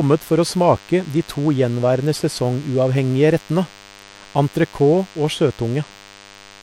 kommet for å smake de to gjenværende sesonguavhengige rettene, entrecôte og sjøtunge.